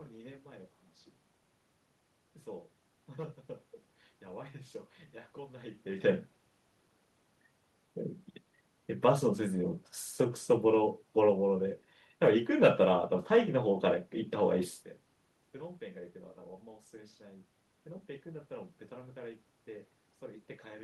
れ2年前の話。そう。やばいでしょ。エアコンないって、みたいな。で、バスもせずに、くそくそボロ、ボロボロで。だから行くんだったら、多分タイの方から行った方がいいっすね。プノンペンから行くのは多分あんまおすすめしない。プノンペン行くんだったら、ベトナムから行って、それ行って帰る